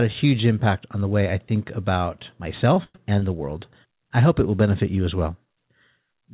a huge impact on the way I think about myself and the world. I hope it will benefit you as well.